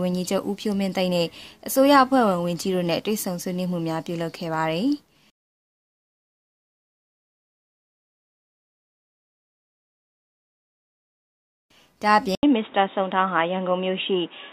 ဝန်ကြီးချုပ်ဦးဖြိုးမင်းသိန်းနဲ့အစိုးရဖွဲ့ဝင်ဝန်ကြီးတို့နဲ့တွေ့ဆုံဆွေးနွေးမှုများပြုလုပ်ခဲ့ပါတယ်။ဒါ့အပြင်မစ္စတာဆုံထောင်းဟာရန်ကုန်မြို့ရှိ